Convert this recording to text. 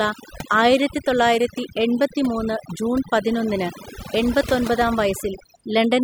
ആയിരത്തിതൊള്ളായിരത്തിഎണ്‍പത്തിമൂന്ന് June പതിനൊന്നിന് എണ്‍പത്തൊമ്പതാം വയസ്സിൽ ലണ്ടനിൽ